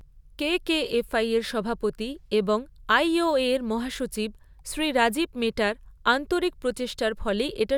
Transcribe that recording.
KKFI এর সভাপতি এবং আইওএর মহাসচিব শ্রী রাজীব মেটার আন্তরিক প্রচেষ্টার ফলেই এটা